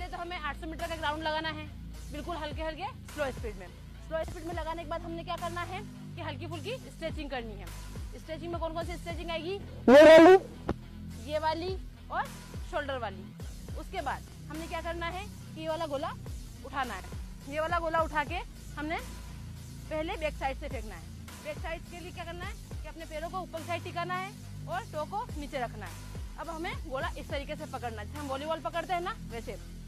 तो हमें 800 मीटर का ग्राउंड लगाना है बिल्कुल हल्के हल्के स्लो स्पीड में स्लो स्पीड में लगाने के बाद हमने क्या करना है कि हल्की फुल्की स्ट्रेचिंग करनी है स्ट्रेचिंग में कौन कौन सी स्ट्रेचिंग आएगी ये वाली ये वाली और शोल्डर वाली उसके बाद हमने क्या करना है कि ये वाला गोला उठाना है ये वाला गोला उठा के हमने पहले बैक साइड से फेंकना है बैक साइड के लिए क्या करना है कि अपने पैरों को ऊपर साइड टिकाना है और टो को नीचे रखना है अब हमें गोला इस तरीके से पकड़ना है जैसे हम वॉलीबॉल पकड़ते हैं ना वैसे